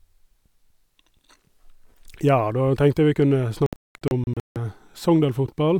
Ja, da tenkte jeg vi kunne snakke litt om Sogndal Fotball.